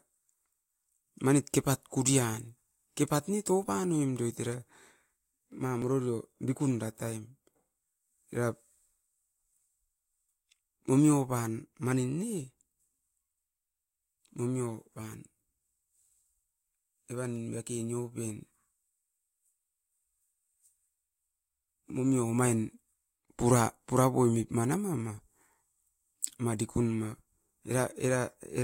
manit kepai kurian. Dikuun era taim kepaai ne topaoim roit. Era momio pan manin ne evan ne rake nio pen